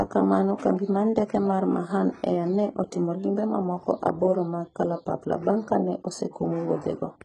kamano, kambi mar ndeke mar Mahan air ne otimo limbe mamoko aboro mag kalapapla bang' kane osekum wuodhego